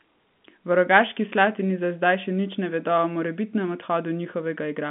V Rogaški Slatini za zdaj še nič ne vedo o morebitnem odhodu njihovega